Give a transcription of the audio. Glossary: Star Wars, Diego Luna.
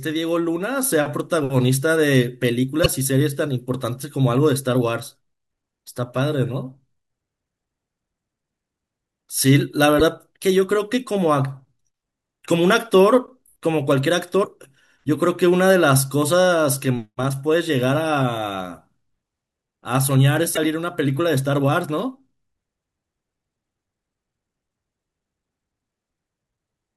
Diego Luna sea protagonista de películas y series tan importantes como algo de Star Wars? Está padre, ¿no? Sí, la verdad que yo creo que como, ac- como un actor, como cualquier actor, yo creo que una de las cosas que más puedes llegar a, a soñar es salir en una película de Star Wars, ¿no?